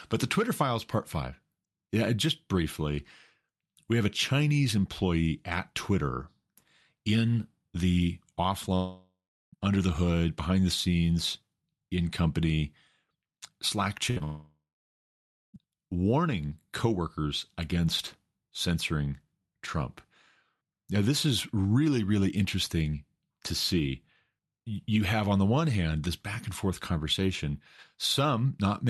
But the Twitter files, part five. Yeah, just briefly, we have a Chinese employee at Twitter in the offline, under the hood, behind the scenes, in company Slack channel warning coworkers against censoring Trump. Now, this is really, really interesting to see you have on the one hand this back and forth conversation. Some, not